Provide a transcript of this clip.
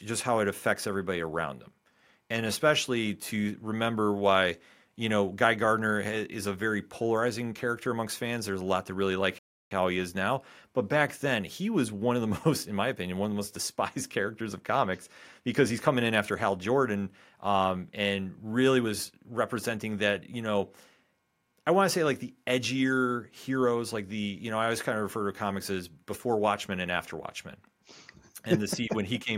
just how it affects everybody around them. And especially to remember why, you know, Guy Gardner is a very polarizing character amongst fans. There's a lot to really like how he is now. But back then, he was one of the most, in my opinion, one of the most despised characters of comics because he's coming in after Hal Jordan um, and really was representing that, you know, I want to say like the edgier heroes, like the you know I always kind of refer to comics as before Watchmen and after Watchmen, and to see when he came